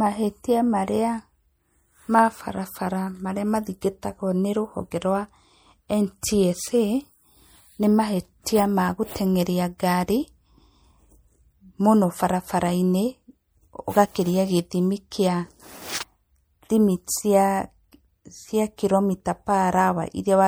Mahĩtia marĩa ma barabara marĩa mathingatagwo nĩ rũhonge rwa NTSA, nĩ mahĩtia ma gũteng'eria ngari, mũno barabara-inĩ ũgakĩria gĩthimi kĩa limits cia kilometre per hour iria